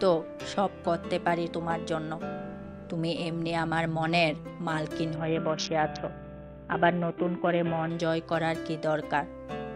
তো সব করতে পারি তোমার জন্য তুমি এমনি আমার মনের মালকিন হয়ে বসে আছো আবার নতুন করে মন জয় করার কি দরকার